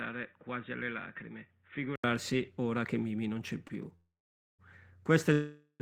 portare quasi alle lacrime. Figurarsi ora che Mimi non c'è più. Questa